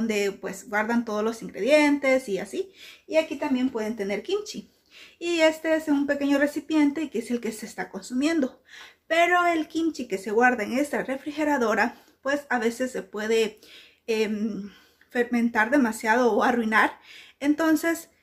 donde pues guardan todos los ingredientes y así. Y aquí también pueden tener kimchi. Y este es un pequeño recipiente que es el que se está consumiendo. Pero el kimchi que se guarda en esta refrigeradora, pues a veces se puede em, fermentar demasiado o arruinar. Entonces,